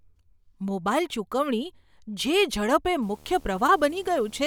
mobile ચુકવણી જે ઝડપે મુખ્ય પ્રવાહ બની ગયું છે